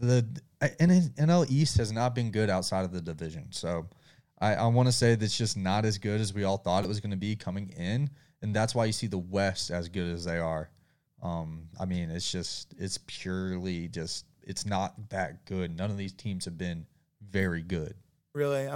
the NL East has not been good outside of the division. So I, I want to say that's just not as good as we all thought it was going to be coming in. And that's why you see the West as good as they are. Um, I mean, it's just, it's purely just, it's not that good. None of these teams have been very good. Really? I'm